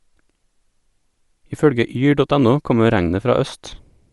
I følge yr.no kommer regnet fra øst.